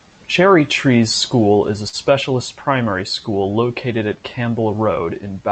Cherry Trees School is a specialist primary school located at Campbell Road in